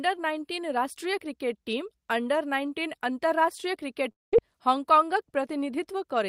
under nineteen राष्ट्रिय cricket team under nineteen अन्तर्राष्ट्रिय क्रिकेटमे हङकङक प्रतिनिधित्व करैत